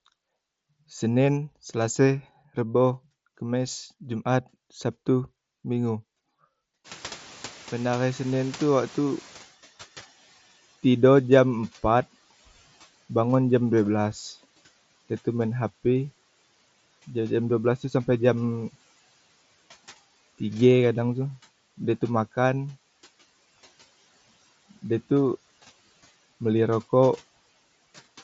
Senin, selase, rebo, kemes, jumat, sabtu, minggu, men ahai senen tu awak tu tido jam empat, bangon jam due belas da tu main hp dari jam due belas tu sampe jam tige kadang tu da tu makan de tu beli rokok